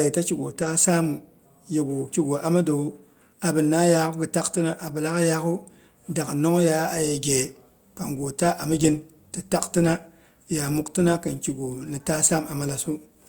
lei ta kigu taa saamu, yegu kigu amida wu abina yaakgwu gɨ tyaktina abilaah yaakghu dagɨ nongyeiya ayeghe pangu ta amigin titaktina ya muktina khin kigu ta saam a malasu